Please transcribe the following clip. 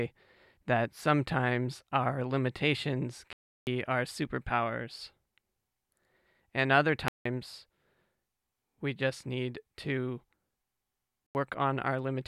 that sometimes our limitations be our superpowers, and other times we just need to work on our